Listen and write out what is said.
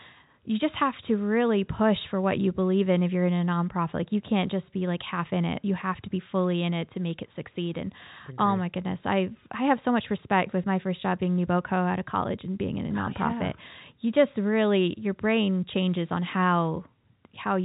you just have to really push for what you believe in if you're in a nonprofit. Like you can't just be like half in it. You have to be fully in it to make it succeed. And oh my goodness, I I have so much respect with my first job being NewBoCo out of college and being in a nonprofit. Oh, yeah. You just really your brain changes on how how